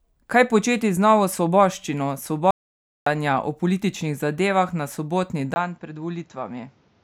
Kaj početi z novo svoboščino, svobodo pisanja o političnih zadevah na sobotni dan pred volitvami?